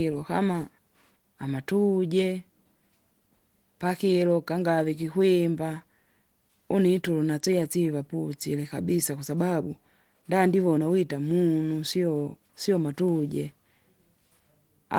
kama, amatuje, pakiloka ngave kikwimba, une ituna ntseya siva pu- sile kabisa kwasababu ndandivona wita munu sio- siomatuje.